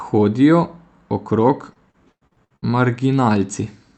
hodijo okrog marginalci.